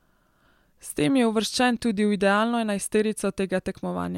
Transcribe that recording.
S tem je uvrščen tudi v idealno enajsterico tega tekmovanja.